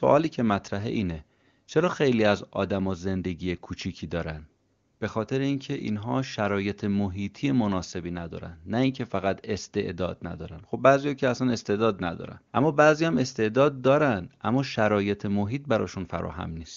سوالی که مطرحه اینه چرا خیلی از آدما زندگی کوچیکی دارن به خاطر اینکه اینها شرایط محیطی مناسبی ندارن نه اینکه فقط استعداد ندارن خب بعضیا که اصلا استعداد ندارن اما بعضی هم استعداد دارن اما شرایط محیط براشون فراهم نیست